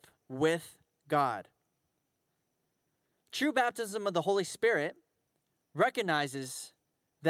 with God? True baptism of the Holy Spirit recognizes